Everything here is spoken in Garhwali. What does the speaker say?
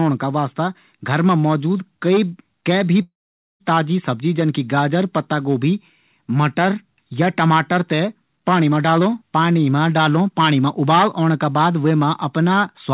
बणोण का वास्ता घर मा मौजूद कै भी सब्जी जन कि गाजर, पत्ता गोभी, टमाटर या मटर थें पाणी मा डालिक उबालना का बाद विमा